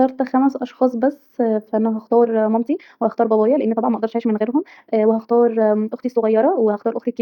خمس أشخاص بس انا هختار مامتي وهختار بابايا لأن طبعا مقدرش اعيش من غيرهم وهختار اختي الصغيره وهختار اختي